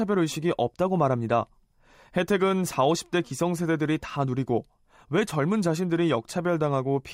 여성차별의식이 없다고 말합니다. 혜택은 4 50대 기성세대들이 다 누리고 왜 젊은 자신들이 역차별당하고